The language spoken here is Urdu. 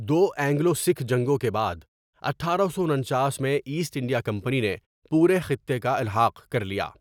دو اینگلو سکھ جنگوں کے بعد، اٹھارہ سو انچاس میں ایسٹ انڈیا کمپنی نے پورے خطے کا الحاق کرلیا.